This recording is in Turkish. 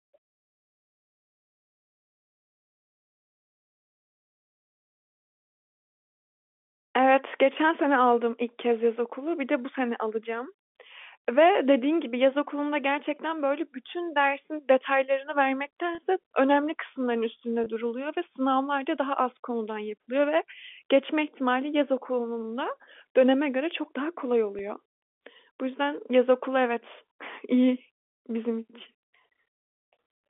Evet, geçen sene aldım ilk kez yaz okulu. Bir de bu sene alacağım. Ve dediğin gibi yaz okulunda gerçekten böyle bütün dersin detaylarını vermektense önemli kısımların üstünde duruluyor ve sınavlarda daha az konudan yapılıyor ve geçme ihtimali yaz okulunun da döneme göre çok daha kolay oluyor. Bu yüzden yaz okulu evet iyi bizim için.